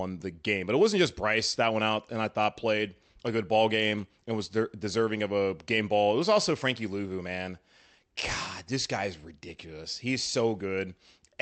won the game. But it wasn't just Bryce that went out and I thought played a good ball game and was de- deserving of a game ball. It was also Frankie Luvu, man. God, this guy's ridiculous. He's so good.